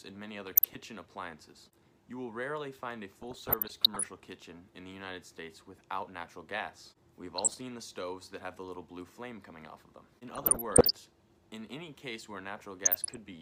and many other kitchen appliances. You will rarely find a full-service commercial kitchen in the United States without natural gas. We've all seen the stoves that have the little blue flame coming off of them. In other words, in any case where natural gas could be